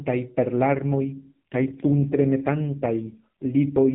per larmoj kaj kun tremetantaj lipoj